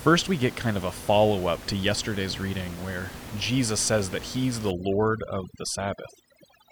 First, we get kind of a follow up to yesterday's reading where Jesus says that he's the Lord of the Sabbath,